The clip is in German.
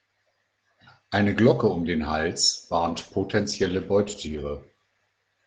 Eine Glocke um den Hals warnt potenzielle Beutetiere.